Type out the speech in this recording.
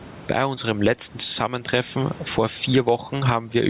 Bei unserem letzten Zusammentreffen vor vier Wochen haben wir